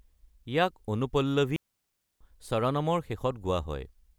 ইয়াক অনুপল্লৱী চৰণমৰ শেষত গোৱা হয়।